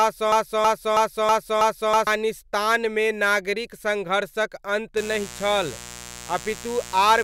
अफगानिस्तानमे नागरिक सङ्घर्षक अन्त नहि छल, अपितु आर